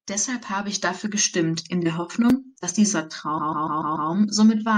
Deshalb habe ich dafür gestimmt in der Hoffnung, dass dieser Traum somit